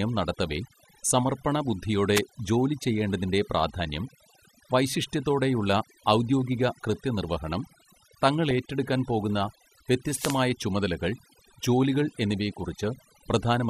നടത്തവെ, സമര്‍പ്പണ ബുദ്ധിയോടെ ജോലി ചെയ്യേണ്ടതിന്റെ പ്രാധാന്യം, വൈശിഷ്ട്യത്തോടെയുള്ള ഔദ്യോഗിക കൃത്യനിര്‍വഹണം, തങ്ങള്‍ ഏറ്റെടുക്കാന്‍ പോകുന്ന വ്യത്യസ്ഥമായ ചുമതലകള്‍, ജോലികള്‍ എന്നിവയെക്കുറിച്ച് പ്രധാനമന്ത്രി